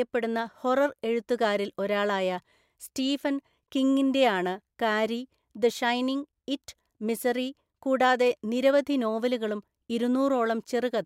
അറിയപ്പെടുന്ന ഹൊറർ എഴുത്തുകാരിൽ ഒരാളായ സ്റ്റീഫൻ കിംഗിന്‍റെയാണ് Carrie, the Shining, It, Misery, കൂടാതെ നിരവധി നോവലുകളും ഇരുനൂറോളം ചെറുകഥകളും.